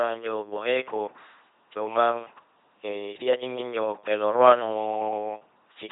na injo boheku cumang ee iyaji inji-njo keloro a nu